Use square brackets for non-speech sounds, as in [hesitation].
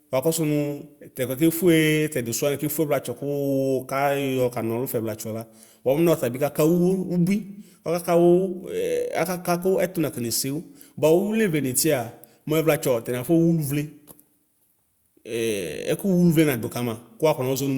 wʋafʋsʋ nʋ tɛkʋɛ efʋe tɛdʋsʋɛ kefʋe ɛvlatsɔ kʋ wʋkayɔ kama ɔlʋ fɛvlatsɔ la bʋa wʋnɔtabi kakawʋ ʋbui ɔkaka wʋ [hesitation] akakakʋ ɛtʋ nakɔ nese wʋ bʋa awʋ levle nitia mʋ ɛvlatsɔ ɔtani afɔ wʋ ʋlʋvlɛ [hesitation] ɛkʋ wʋ ʋlʋvle nadʋ kama kʋ wakɔnɔzɔ nʋ